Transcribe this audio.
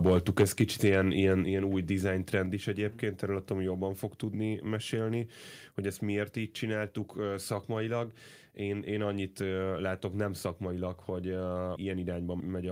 Ez kicsit ilyen, ilyen, ilyen új design trend is egyébként, erről a Tomi jobban fog tudni mesélni, hogy ezt miért így csináltuk szakmailag. Én, én annyit látok nem szakmailag, hogy ilyen irányba megy